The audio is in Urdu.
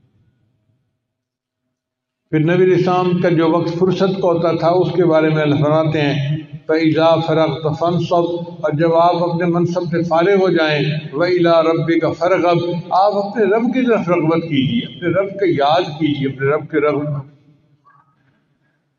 پھر نبی اسلام کا جو وقت فرصت کا ہوتا تھا اس کے بارے میں الفراتے ہیں پیزا فرق تو فن سب اور جب آپ اپنے منصب سے فارغ ہو جائیں وہ الا رب کا فرغب آپ اپنے رب کی طرف رغبت کیجیے اپنے رب کے یاد کیجیے اپنے رب کے رغب